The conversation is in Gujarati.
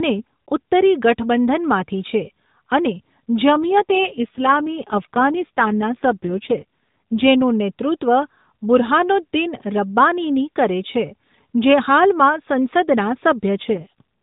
ઉત્તરી ગઠબંધનમાંથી છે અને જમિયત એ ઇસ્લામી અફઘાનિસ્તાનના સભ્યો છે, જેનું નેતૃત્વ બુરહાનુદ્દીન રબ્બાનીની કરે છે, જે હાલમાં સંસદના સભ્ય છે.